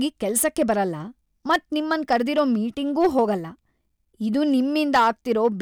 ಕೆಲ್ಸಕ್ಕೆ ಬರಲ್ಲ ಮತ್ ನಿಮ್ಮನ್ ಕರ್ದಿರೋ ಮೀಟಿಂಗ್ಗೂ ಹೋಗಲ್ಲ, ಇದು ನಿಮ್ಮಿಂದ ಆಗ್ತಿರೋ